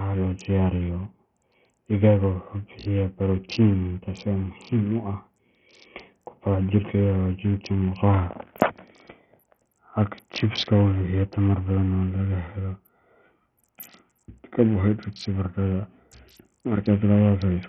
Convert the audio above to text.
ah loo diyaariyo. Digaaga wuxuu bixiyaa borotiin, taasoo muhiim u ah kobaca jirka iyo hagaajinta murqaha, halka chipska uu bixiyo tamar badan oo laga helo karbohaydraytyada baradhada. Marka labadaas la isku